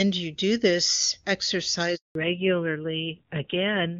you do this exercise regularly again